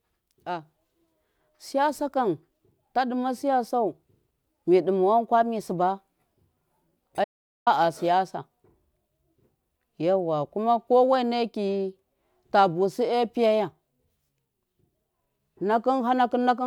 Ah siyasakam ta ɗimma siya sau midima wankwa mi siba a siyasa kuma ko weneki tabusi eipiyaya na kun ha nakum